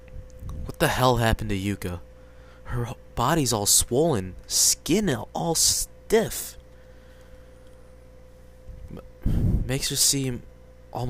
What the hell happened to Yuka? Her body's all swollen, skin all stiff. Makes her seem almost